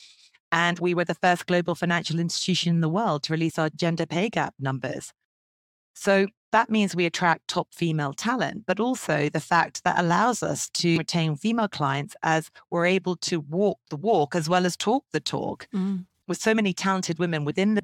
And we were the first global financial institution in the world to release our gender pay gap numbers. So that means we attract top female talent, but also the fact that allows us to retain female clients as we're able to walk the walk as well as talk the talk. Mm with so many talented women within the